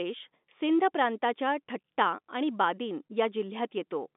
प्रदेश सिंध प्रांताच्या ठट्टा आणि बादिन या जिल्ह्यांत येतो.